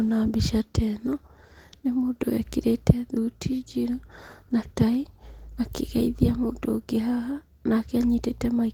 mbica teno, nĩ mũndũ ekĩrĩte thuti njirũ na tai, akĩgeithia mũndũ ũngĩ haha, nake anyitĩte